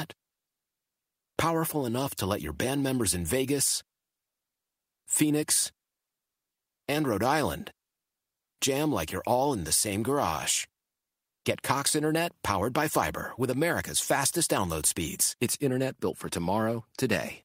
Powerful enough to let your band members in Vegas, Phoenix, and Rhode Island jam like you're all in the same garage. Get Cox Internet powered by fiber with America's fastest download speeds. It's internet built for tomorrow, today.